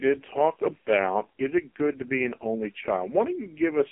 did talked about is it good to be an only child? Why don't you give us some